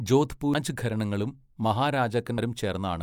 ജോധ്പൂരിലെയും രാജ്ഘരണകളും മഹാരാജാക്കന്മാരും ചേർന്നാണ്